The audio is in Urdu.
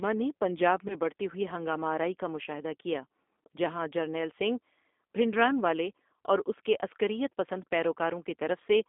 نے پنجاب میں بڑھتی ہوئی ہنگامہ آرائی کا مشاہدہ کیا، جہاں جرنیل سنگھ بھنڈرانوالے اور اس کے عسکریت پسند پیروکاروں کی طرف سے